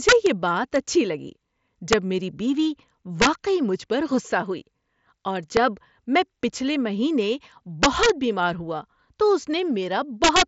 مجھے یہ بات اچھی لگی جب میری بیوی واقعی مجھ پر غصہ ہوئی اور جب میں پچھلے مہینے بہت بیمار ہوا تو اس نے میرا بہت